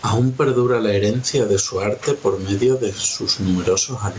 Aún perdura la herencia de su arte por medio de sus numerosos